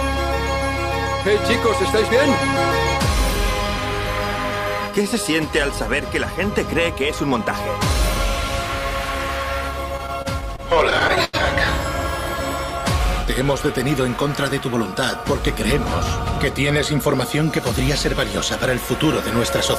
Hey chicos, ¿estáis bien? ¿Qué se siente al saber que la gente cree que es un montaje? Hola, Isaac. Te hemos detenido en contra de tu voluntad porque creemos que tienes información que podría ser valiosa para el futuro de nuestra